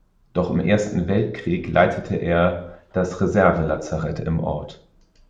Doch im Ersten Weltkrieg leitete er das Reservelazarett im Ort.